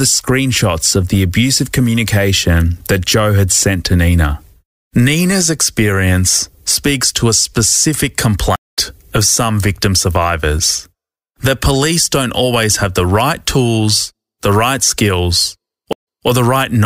the screenshots of the abusive communication that Joe had sent to Nina. Nina's experience speaks to a specific complaint of some victim survivors that police don't always have the right tools, the right skills, or the right